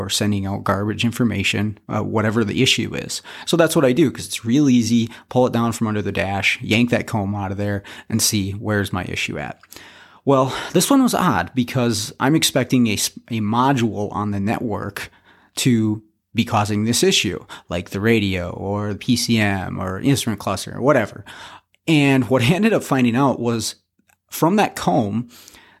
or sending out garbage information, uh, whatever the issue is. So that's what I do because it's real easy. Pull it down from under the dash, yank that comb out of there and see where's my issue at. Well, this one was odd because I'm expecting a, a module on the network to be causing this issue, like the radio or the PCM or instrument cluster or whatever. And what I ended up finding out was from that comb,